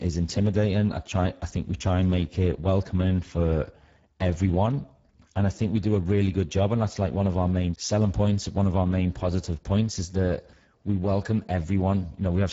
is intimidating. I try, I think we try and make it welcoming for everyone. And I think we do a really good job. And that's like one of our main selling points, one of our main positive points is that we welcome everyone. You know, we have